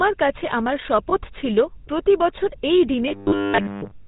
কাছে আমার শপথ ছিল প্রতি বছর এই দিনে চুল কাটব।